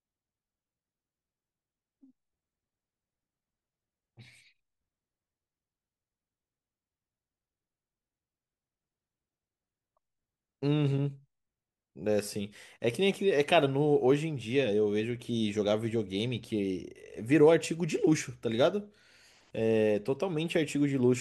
velho. É assim. É que nem aquele. É, cara, no, hoje em dia eu vejo que jogar videogame que virou artigo de luxo, tá ligado? É totalmente artigo de